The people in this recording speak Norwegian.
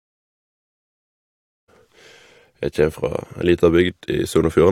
jeg kjem fra ei lita bygd i Sogn og Fjordane